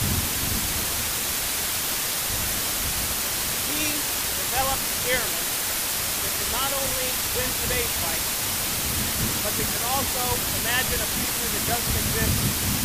We develop the airmen that can not only win today's fight, but they can also imagine a future that doesn't exist and